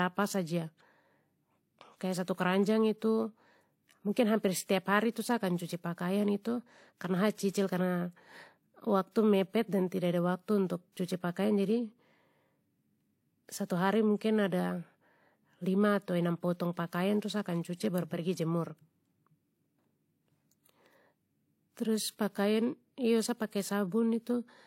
beberapa saja, kaya satu keranjang itu mungkin hampir stiap hari itu sa akan cuci pakaian itu karna ha cicil karna waktu mepet dan tidada waktu untuk cuci pakaian jadi, satu hari mungkin ada, lima atau enam potong pakaian sa akan cuci baru pergi jemur. Terus pakaian iyo sa pake sabun itu,